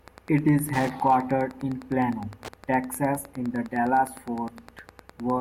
It is headquartered in Plano, Texas in the Dallas-Fort Worth